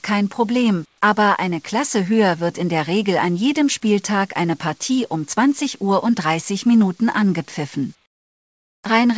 kein Problem, aber eine Klasse höher wird in der Regel an jedem Spieltag eine Partie um 20 Uhr und 30 Minuten angepfiffen. Rein